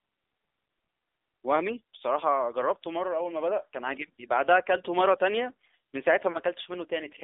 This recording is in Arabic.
وهمي بصراحة جربته مرة أول ما بدأ كان عاجبني بعدها أكلته مرة تانية من ساعتها ما أكلتش منه تاني